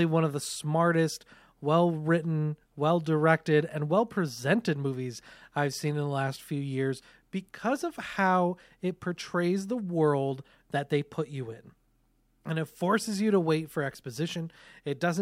one of the smartest, well written, well directed, and well presented movies I've seen in the last few years because of how it portrays the world that they put you in. And it forces you to wait for exposition. It doesn't